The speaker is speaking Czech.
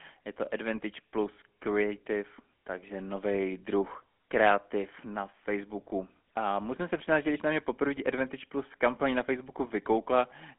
Je to Advantage Plus Creative, takže nový druh kreativ na Facebooku. A musím se přiznat, že když na mě poprvé Advantage Plus kampaň na Facebooku vykoukla,